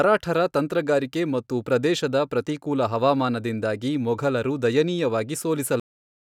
ಮರಾಠರ ತಂತ್ರಗಾರಿಕೆ ಮತ್ತು ಪ್ರದೇಶದ ಪ್ರತಿಕೂಲ ಹವಾಮಾನದಿಂದಾಗಿ ಮೊಘಲರು ದಯನೀಯವಾಗಿ ಸೋಲಿಸಲ್ಪಟ್ಟರು.